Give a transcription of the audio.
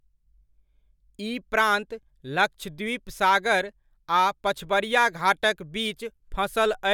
ई प्रान्त लक्षद्वीप सागर आ पछबरिया घाटक बीच फँसल